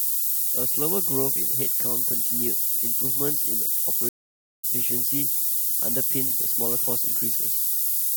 a slower growth in headcount continued improvements in the operating efficiency underpinned the smaller cost increases